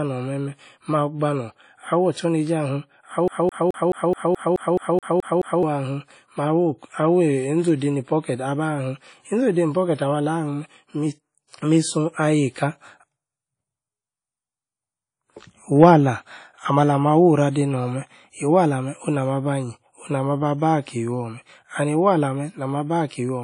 mah-gba-norn. awor or-tchor-neīje ahim. ahim. mah-woor aweii eîȝi-odei-ni-pocketi abahimn. eiȝi-odei-ni-pocketi amah-alahim-meh. mi mi-sunh ayeika iwalah-ameh-alamah woru-adeī-norn-meh. iwalah-ameh onu-na-ma-ba nyi-onu-na-ma ba-bah aki-iwuor-meh and iwalah-ameh-na-ma ba-aki-iwuor-onu